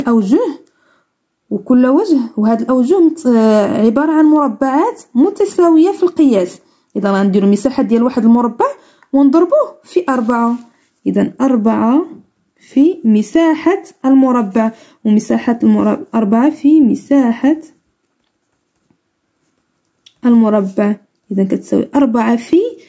الأوجه وكل وجه وهاد الأوجه عبارة عن مربعات متساوية في القياس إذا غنديرو مساحة ديال واحد المربع ونضربوه في أربعة إذا أربعة في مساحة المربع ومساحة المربع أربعة في مساحة المربع إذا كتساوي أربعة في